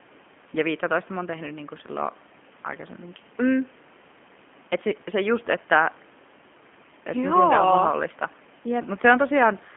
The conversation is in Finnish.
Ja 15 mä oon tehnyt niin silloin aikaisemminkin. Mm. Et se, se just, että et miten se on mahdollista. Mutta se on tosiaan,